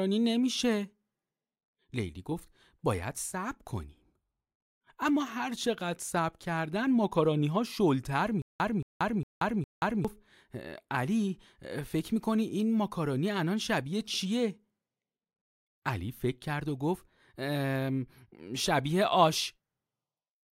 نمیشه؟ لیلی گفت باید سب کنیم. اما هر چقدر سب کردن ماکارانی ها شلتر می گفت علی فکر میکنی این ماکارانی انان شبیه چیه؟ علی فکر کرد و گفت شبیه آش